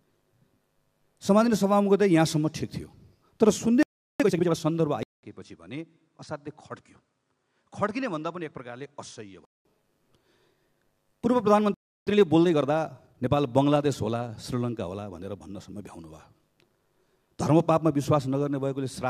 समाजले सभामा गर्दै यहाँसम्म ठिक थियो तर सुन्दै गइसकेपछि एउटा सन्दर्भ आइसकेपछि भने असाध्य खड्क्यो खड्किने भन्दा पनि एक प्रकारले असह्य भयो पूर्व प्रधानमन्त्रीले बोल्दै गर्दा नेपाल बङ्गलादेश होला श्रीलङ्का होला भनेर भन्नसम्म भ्याउनु भयो धर्मपापमा विश्वास नगर्ने भएकोले श्राप